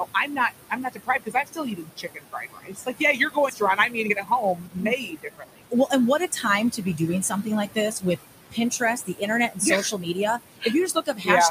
know, I'm not I'm not deprived because I'm still eating chicken fried rice. Like, yeah, you're going restaurant, I'm eating it at home mm. made differently. Well, and what a time to be doing something like this with Pinterest, the internet and social media. If you just look up hashtag